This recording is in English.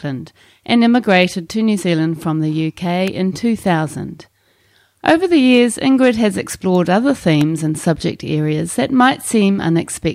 Auckland, and immigrated to New Zealand from the UK in 2000. Over the years, Ingrid has explored other themes and subject areas that might seem unexpected,